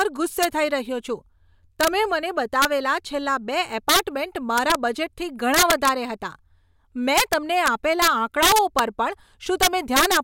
ગુસ્સે થઈ રહ્યો છું. તમે મને બતાવેલા છેલ્લા બે એપાર્ટમેન્ટ મારા બજેટથી ઘણા વધારે હતા. મેં તમને આપેલા આંકડાઓ પર પણ શું તમે ધ્યાન